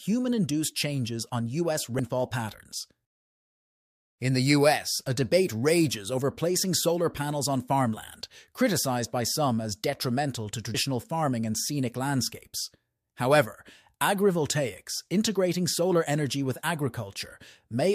human induced changes on U.S. rainfall patterns. In the US, a debate rages over placing solar panels on farmland, criticized by some as detrimental to traditional farming and scenic landscapes. However, agrivoltaics, integrating solar energy with agriculture, may